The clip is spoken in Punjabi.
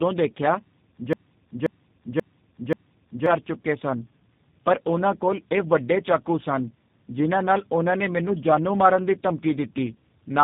ਦੇਖਿਆ ਕਰ ਚੁੱਕੇ ਸਨ, ਪਰ ਉਨ੍ਹਾਂ ਕੋਲ ਇਹ ਵੱਡੇ ਚਾਕੂ ਸਨ ਜਿਨ੍ਹਾਂ ਨਾਲ ਉਨ੍ਹਾਂ ਨੇ ਮੈਨੂੰ ਜਾਨੋਂ ਮਾਰਨ ਦੀ ਧਮਕੀ ਦਿੱਤੀ